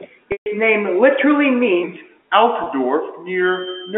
Its name literally means "Altdorf near